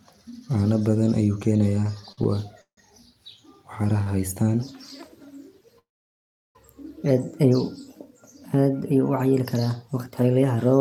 ,caana badan ayu keenaya kuwa waxara haystan aad ayu u cayili karaa xiliyaha robobka